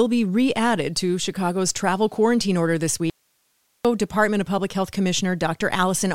be re added to Chicago's travel quarantine order this week. Department of Public Health Commissioner Dr. Allison